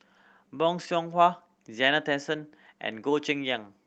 Bong Hwa Zena Tessensohn and Goh Cheng Liang